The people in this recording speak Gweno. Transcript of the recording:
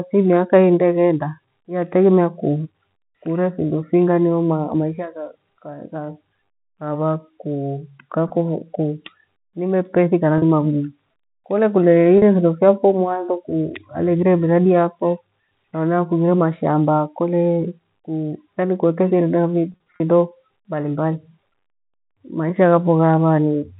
miaka indeghenda yategemea kuure findo finga niyo maisha ghafo gheva ku ni mepethi kana ni magumu kole kuleghire iindo vyafo mwanzo kuhaleghire miradi yafo kana kughire mashamba kole kuekethire hana vindo mbalimbali maisha yafo ghava ni